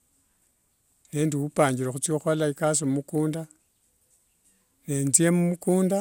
nendi upangire huthia khukhola ikasi mmukunda nenzia mmukunda